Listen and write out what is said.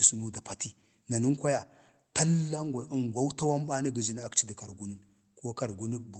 nu da pati, nanən kwaya tallangwa angwau tawan bani gə jə na akci də kargunən ko kargu nəg